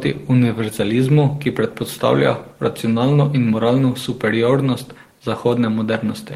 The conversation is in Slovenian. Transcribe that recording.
univerzalizmu, ki predpostavlja racionalno in moralno superiornost zahodne modernosti.